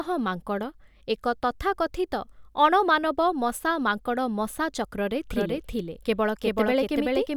ମାଙ୍କଡ଼, ଏକ ତଥାକଥିତ ଅଣମାନବ 'ମଶା-ମାଙ୍କଡ଼-ମଶା' ଚକ୍ରରେ ଥିଲେ, କେବଳ କେତେବେଳେ କେମିତି